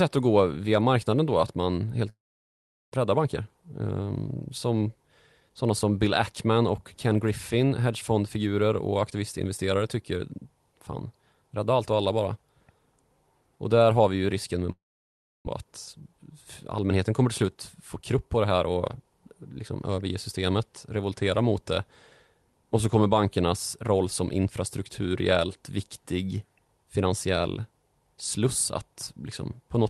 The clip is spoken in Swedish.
sätt att gå via marknaden då, att man helt räddar banker. Ehm, som sådana som Bill Ackman och Ken Griffin, hedgefondfigurer och aktivistinvesterare tycker fan, rädda allt och alla bara. Och där har vi ju risken med att allmänheten kommer till slut få krupp på det här och liksom överge systemet, revoltera mot det. Och så kommer bankernas roll som infrastruktur, rejält, viktig finansiell sluss att liksom på något